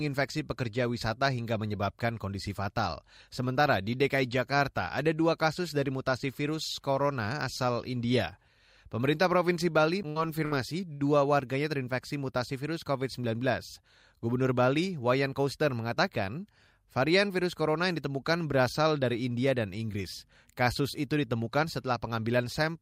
menginfeksi pekerja wisata hingga menyebabkan kondisi fatal. Sementara di DKI Jakarta ada dua kasus dari mutasi virus corona asal India. Pemerintah Provinsi Bali mengonfirmasi dua warganya terinfeksi mutasi virus COVID-19. Gubernur Bali, Wayan Koster, mengatakan Varian virus corona yang ditemukan berasal dari India dan Inggris. Kasus itu ditemukan setelah pengambilan sampel